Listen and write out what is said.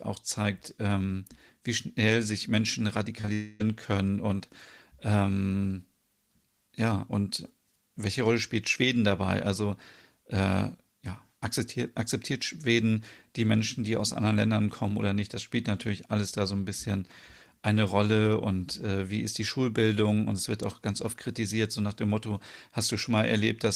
auch zeigt, ähm, wie schnell sich Menschen radikalisieren können und ähm, ja, und welche Rolle spielt Schweden dabei? Also äh, ja, akzeptiert, akzeptiert Schweden die Menschen, die aus anderen Ländern kommen oder nicht? Das spielt natürlich alles da so ein bisschen eine Rolle und äh, wie ist die Schulbildung? Und es wird auch ganz oft kritisiert, so nach dem Motto, hast du schon mal erlebt, dass